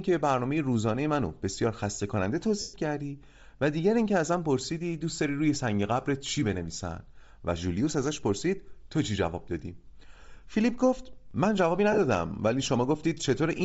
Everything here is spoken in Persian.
اینکه برنامه روزانه منو بسیار خسته کننده توصیف کردی و دیگر اینکه ازم پرسیدی دوست داری روی سنگ قبرت چی بنویسن و جولیوس ازش پرسید تو چی جواب دادی فیلیپ گفت من جوابی ندادم ولی شما گفتید چطور اینو